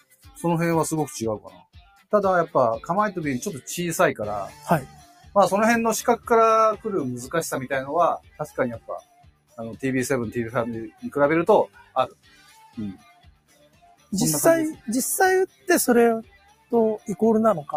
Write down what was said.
その辺はすごく違うかなただやっぱ構えた時にちょっと小さいから、はい、まあその辺の視覚から来る難しさみたいのは確かにやっぱあの TV7、TV5 に比べるとある。うん、実際実際打ってそれとイコールなのか